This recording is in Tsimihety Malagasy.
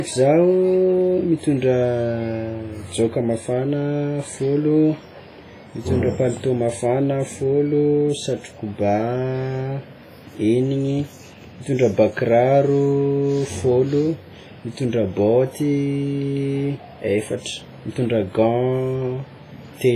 zaho, mito, ndra jaoka mafana folo, mitondra palitô mafana folo, satroko bà eniny, mitondra bakiraro fôlo, mitondra bôty efatry, mitondra gant telo.